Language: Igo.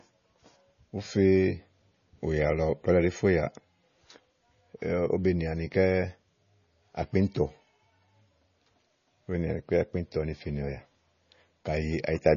ùú fe ùyà lɔ̀ɔ, kayi ùú yilɛ ɖèé ƒe ùyà ówó be nì anikɛ́ɛ́ àkpé íìntɔ ni ƒènìà ùyà kayi ùyà kayi àyítabi